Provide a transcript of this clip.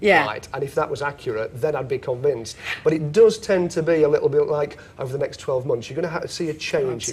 yeah. right, and if that was accurate, then I'd be convinced. But it does tend to be a little bit like over the next 12 months, you're going to have to see a change.